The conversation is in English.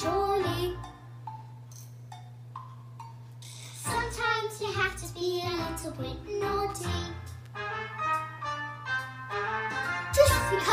surely. Sometimes you have to be a little bit naughty. Just because